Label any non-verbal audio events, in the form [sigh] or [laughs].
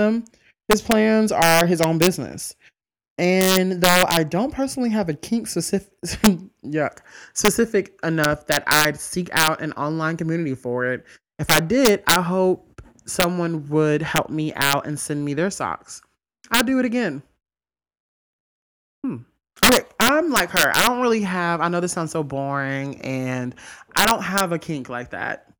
them, his plans are his own business. And though I don't personally have a kink specific, [laughs] yuck, specific enough that I'd seek out an online community for it, if I did, I hope someone would help me out and send me their socks. I'll do it again. Hmm. Okay, I'm like her. I don't really have, I know this sounds so boring, and I don't have a kink like that.